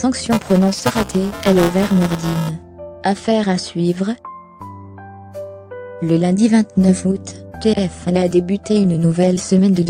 sanction prononcera-t-elle envers Nordine Affaire à suivre. Le lundi 29 août, TF1 a débuté une nouvelle semaine de